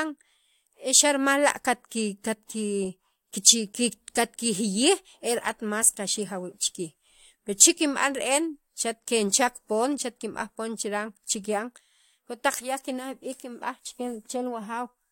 awiib' xa' rimal la' katki katki katkijiyiij era'at mas kaxij awiib' chikyan pero che kinb'an re'en xaq kenchak pon xaq kinb'aj pon kicharan chikyan k'o taq yak kinel b'iik kinb'aj che wujaaw